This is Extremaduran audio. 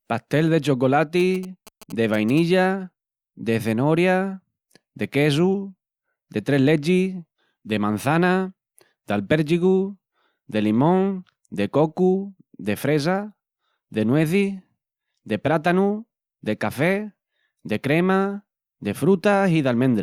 Pastel de chocolati, de vainilla, de cenoria, de quesu, de tres lechis, de mançana, d'albérchigu, de limón, de cocu, de fresa, de nueçis, de prátanu, de café, de crema, de frutas i d'almendra.